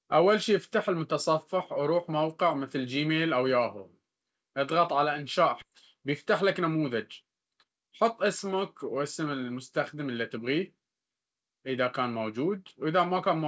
أول شي، افتح المتصفح وروح موقع مثل جيميل أو ياهو. اضغط على "إنشاء بيفتح لك نموذج، عبّي اسمك، واسم المستخدم اللي تبيه،